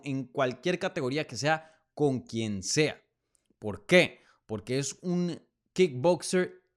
en cualquier categoría que sea con quien sea. ¿Por qué? Porque es un kickboxer